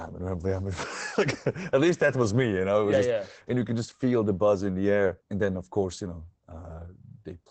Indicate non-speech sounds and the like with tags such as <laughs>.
I'm in Wembley. I'm in <laughs> like at least that was me, you know. yeah, just, yeah. And you can just feel the buzz in the air. And then of course, you know, uh, they